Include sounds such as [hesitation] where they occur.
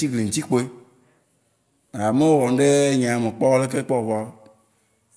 gli ŋutsi kpoe. [hesitation] me wɔ nu ɖe nyea me kpɔ leke kpɔ oo vɔ